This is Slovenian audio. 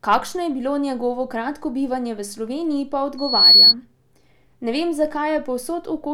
Kakšno je bilo njegovo kratko bivanje v Sloveniji, pa odgovarja: 'Ne vem, zakaj je povsod okoli